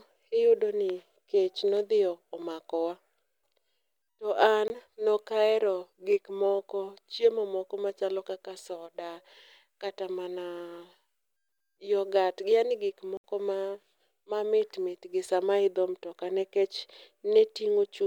iyudoni kech nodhi omakowa ,an nokahero gik moko, chiemo moko machalo kaka soda kata mana yogat, yaani gikmoko mamit mit gi sama aidho mtoka, nikech ne ting'o